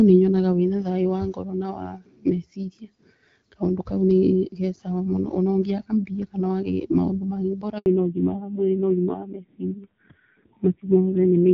nĩ nyonaga wĩ na thayũ wa ngoro na wa meciria, kaũndũ kau nĩ ge sawa mũno. Ona ũngĩaga mbia kana wage maũndũ mangĩ, bora wĩna ũgima wa meciria, macio mothe nĩ